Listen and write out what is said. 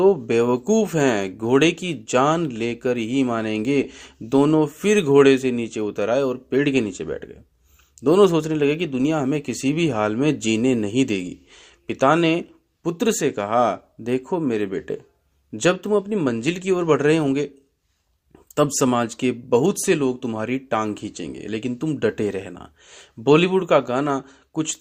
तो बेवकूफ़ हैं घोड़े की जान लेकर ही मानेंगे दोनों फिर घोड़े से नीचे उतर आए और पेड़ के नीचे बैठ गए दोनों सोचने लगे कि दुनिया हमें किसी भी हाल में जीने नहीं देगी पिता ने पुत्र से कहा देखो मेरे बेटे जब तुम अपनी मंजिल की ओर बढ़ रहे होंगे तब समाज के बहुत से लोग तुम्हारी टांग खींचेंगे लेकिन तुम डटे रहना बॉलीवुड का गाना कुछ